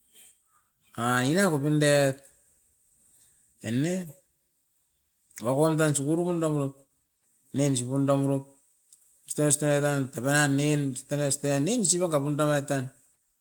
nanga era kopindet an nei kokoam tan tsuguru komdan no nen sipun dam oirot oste oste dan topaian iin osten oste io nin osipaka pum tanoit tan.